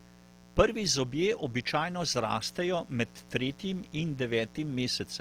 Prvi zobje običajno zrastejo med tretjim in devetim mesecem.